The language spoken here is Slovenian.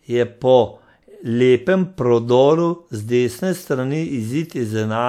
je po lepem prodoru z desne strani izid izenačil